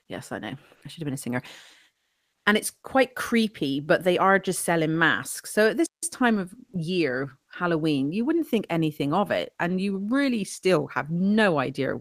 Yes, I know. I should have been a singer. And it's quite creepy, but they are just selling masks. So at this time of year, Halloween, you wouldn't think anything of it. And you really still have no idea